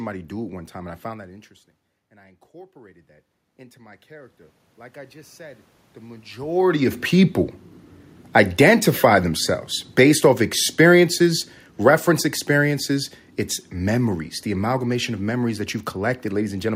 somebody do it one time and I found that interesting. And I incorporated that into my character. Like I just said, the majority of people identify themselves based off experiences, reference experiences, it's memories, the amalgamation of memories that you've collected, ladies and